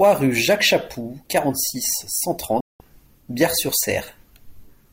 rue Jacques Chapou, quarante-six, cent trente, Biars-sur-Cère